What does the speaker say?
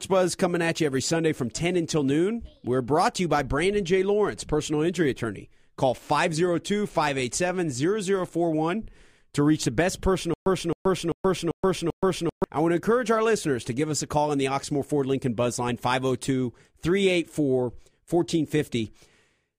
Buzz coming at you every Sunday from 10 until noon. We're brought to you by Brandon J. Lawrence, personal injury attorney. Call 502 587 0041 to reach the best personal I want to encourage our listeners to give us a call on the Oxmoor Ford Lincoln Buzz line 502 384 1450.